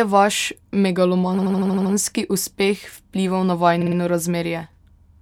vaš megalomanski uspeh vplival na vajino razmerje?